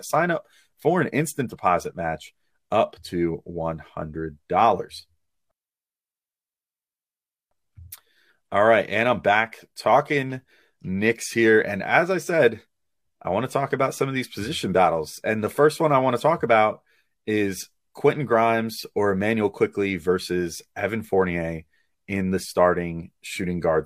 at sign up for an instant deposit match up to $100. All right, and I'm back talking Knicks here. And as I said, I want to talk about some of these position battles. And the first one I want to talk about is Quentin Grimes or Immanuel Quickley versus Evan Fournier in the starting shooting guard